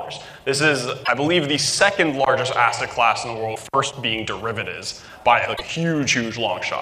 This is, I believe, the second largest asset class in the world, the first being derivatives by like huge, huge long shot.